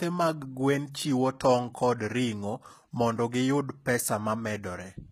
mag gwen chiwo tong' kod ring'o mondo giyud pesa momedore.